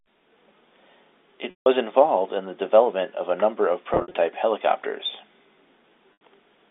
It was involved in the development of a number of prototype helicopters.